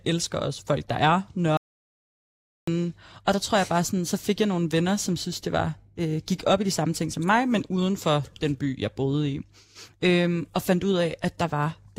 elsker også folk, der er nørdet. Øhm, og der tror jeg bare sådan, så fik jeg nogle venner, som synes, det var, øh, gik op i de samme ting som mig, men uden for den by, jeg boede i. Øhm, og fandt ud af, at der var